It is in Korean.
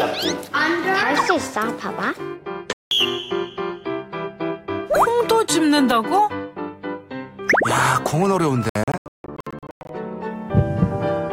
잡지. 할수 있어, 봐봐. 콩도 집는다고? 야, 콩은 어려운데.